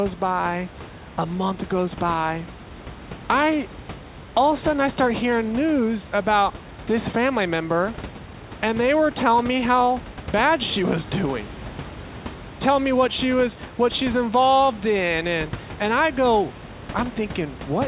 by, a month goes by, I all of a sudden I start hearing news about this family member and they were telling me how bad she was doing tell me what she was what she's involved in and and I go I'm thinking what